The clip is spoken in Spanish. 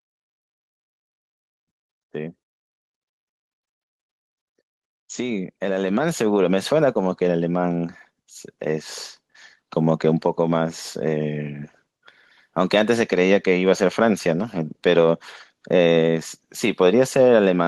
sí. Sí, el alemán seguro. Me suena como que el alemán es, es como que un poco más, eh, aunque antes se creía que iba a ser Francia, ¿no? Eh, Pero eh, s- sí, podría ser alemán.